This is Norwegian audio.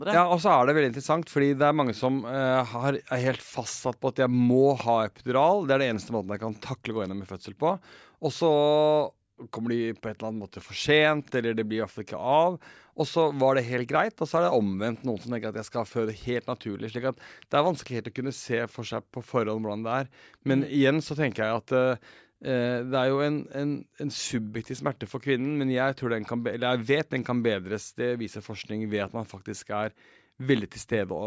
andre. Ja, Og så er det veldig interessant, fordi det er mange som uh, har, er helt fastsatt på at jeg må ha epidural. Det er det eneste måten jeg kan takle å gå gjennom i fødsel på. Og så kommer de på et eller annet måte for sent, eller det blir i ikke av. Og så var det helt greit, og så er det omvendt noen som tenker at jeg skal føde helt naturlig. slik at det er vanskelig helt å kunne se for seg på forhånd hvordan det er. Men mm. igjen så tenker jeg at uh, det er jo en, en, en, subjektiv smerte for kvinnen, men jeg, kan, jeg, vet den kan bedres. Det viser forskning ved at man faktisk er veldig til stede